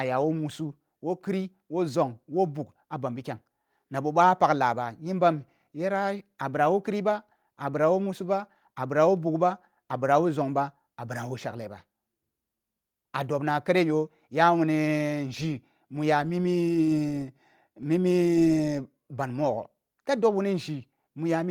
aya moh musu woh kiri wph zong woh bugh a ban ɓiken naɓo ba pag lah ba nyimbam yera a bira woh kiri ba ah bira woh musu ba ah bira woh bugu ba ah bira woh zong ba a bira woh shadle ba a dobna kade yoh ya wuni nzghi mu ya mimi mimi ban mogho da dob wun nzghi muya mi